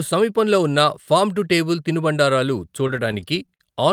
సమీపంలో ఉన్న farm to table తినుబండారాలు చూడటానికి